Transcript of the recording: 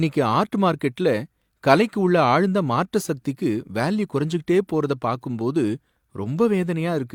இன்னிக்கு ஆர்ட் மார்கெட்ல, கலைக்கு உள்ள ஆழ்ந்த மாற்ற சக்திக்கு வேல்யூ குறைஞ்சுட்டே போறதை பாக்கும்போது ரொம்ப வேதனையா இருக்கு.